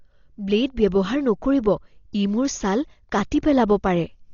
Blade ব্যৱহাৰ নকৰিব। ই মোৰ ছাল কাটি পেলাব পাৰে।